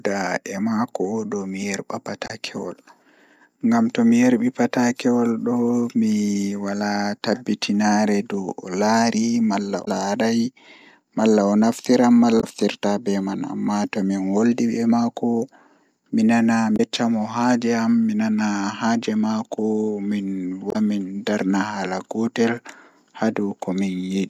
e maako dow mi yerba patakewol, Ngam tomi yerbi patakewol do mi wala tabitinaare dow o laari malla laarai malla o naftiran malla naftirta be mai, Amma tomin woldi e maako mi yecca mo haaje am mi nana haaje maako min min darna haala gotel ha dow komin yidi